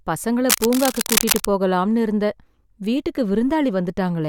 பசங்கள பூங்காக்கு கூட்டிட்டு போகலாம்னு இருந்தேன், வீட்டுக்கு விருந்தாளி வந்துட்டாங்களே...